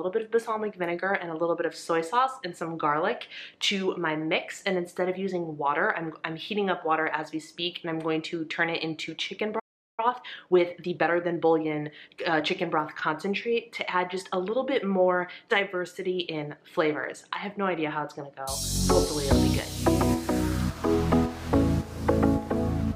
bit of balsamic vinegar and a little bit of soy sauce and some garlic to my mix. And instead of using water, I'm, I'm heating up water as we speak, and I'm going to turn it into chicken broth with the Better Than Bouillon uh, chicken broth concentrate to add just a little bit more diversity in flavors. I have no idea how it's gonna go. Hopefully it'll be